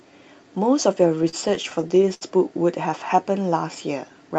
most of your research for this book would have happened last year